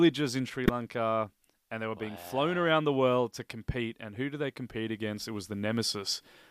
villages in Sri Lanka and they were being wow. flown around the world to compete and who do they compete against it was the nemesis